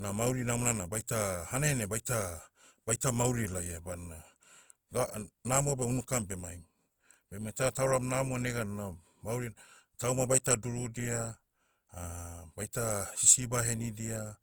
na mauri namona na baita, hanaianai baita- baita mauri laia badna, ga- a- namo beh unukam bemaim. Beme ita tauram namo negan no- mauri- tauma baita durudia, baita sisiba henidia,